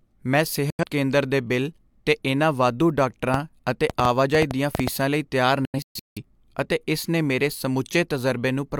ਮੈਂ ਸਿਹਤ ਕੇਂਦਰ ਦੇ ਬਿੱਲ 'ਤੇ ਇਹਨਾਂ ਵਾਧੂ ਡਾਕਟਰਾਂ ਅਤੇ ਆਵਾਜਾਈ ਦੀਆਂ ਫੀਸਾਂ ਲਈ ਤਿਆਰ ਨਹੀਂ ਸੀ, ਅਤੇ ਇਸ ਨੇ ਮੇਰੇ ਸਮੁੱਚੇ ਤਜ਼ਰਬੇ ਨੂੰ